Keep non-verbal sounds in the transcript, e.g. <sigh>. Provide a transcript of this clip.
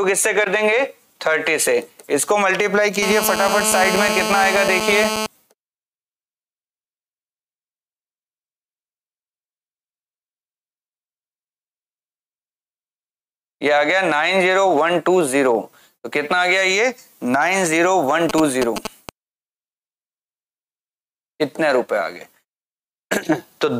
किससे कर देंगे 30 से इसको मल्टीप्लाई कीजिए फटाफट साइड में कितना आएगा देखिए ये आ गया nine zero one two zero तो कितना आ गया ये nine zero one two zero कितने रुपए आ गए <clears throat> तो